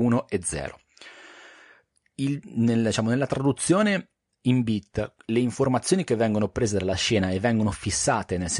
1 e 0. Il, nel, diciamo, nella traduzione in bit le informazioni che vengono prese dalla scena e vengono fissate nel